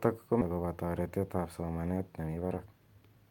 komeche akobo toretet ab somanet nemi barak.